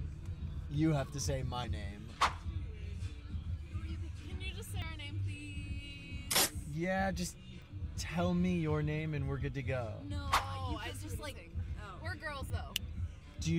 you have to say my name. Can you just say our name, please? Yeah, just tell me your name and we're good to go. No, you I was just like, oh. we're girls though. Do you